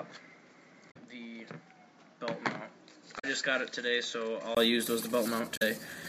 the belt mount. just got it today, so all I used was the belt mount today.